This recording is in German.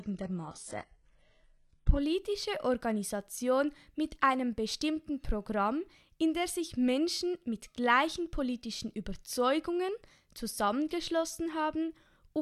folgendermaßen: politische Organisation mit einem bestimmten Programm, in der sich Menschen mit gleichen politischen Überzeugungen zusammengeschlossen haben, um